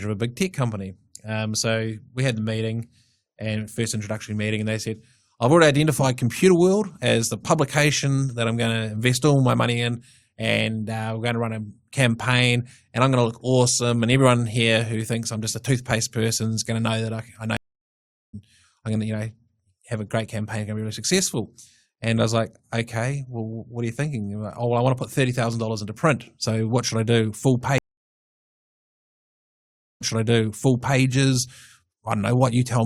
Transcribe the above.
of a big tech company. Um, so we had the meeting and first introductory meeting, and they said, "I've already identified Computer World as the publication that I'm going to invest all my money in and uh, we're going to run a campaign and I'm going to look awesome. And everyone here who thinks I'm just a toothpaste person is going to know that I, I know and I'm going to, you know, have a great campaign, going to be really successful. And I was like, okay, well, what are you thinking? Like, oh, well, I want to put $30,000 into print. So what should I do? Full pages? I don't know what you tell